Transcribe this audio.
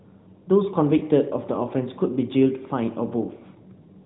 those convicted of the offence could be jailed fined or both